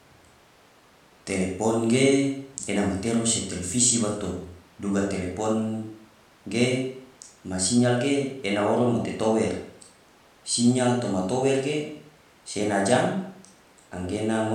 Telepon ge ena matero se televisi bato, duga telepon ge ma sinyal ge ena oro mote tower, sinyal toma tower ge si ena jang gena